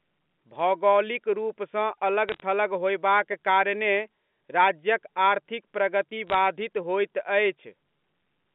भौगोलिक रूपसँ अलग थलग होयबाक कारणेँ राज्यक आर्थिक प्रगति बाधित होइत अछि।